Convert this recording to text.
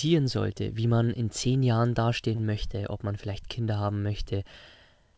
sollte, wie man in zehn Jahren dastehen möchte, ob man vielleicht Kinder haben möchte.